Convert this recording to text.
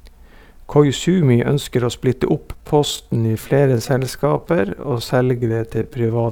Koizumi ønsker å splitte opp posten i flere selskaper og selge det til privat